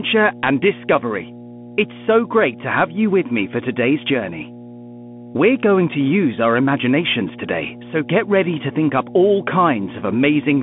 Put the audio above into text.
and discovery. It's so great to have you with me for today's journey. We're going to use our imaginations today, so get ready to think up all kinds of amazing